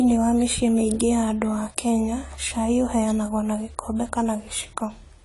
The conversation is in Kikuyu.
Thĩinĩ wa mĩciĩ mĩingĩ ya andũ a Kenya, cai ũheanagwo na gĩkombe kana gĩciko.